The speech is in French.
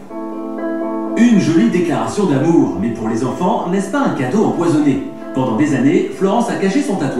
Une jolie déclaration d'amour, mais pour les enfants, n'est-ce pas un cadeau empoisonné pendant des années, Florence a caché son tatouage,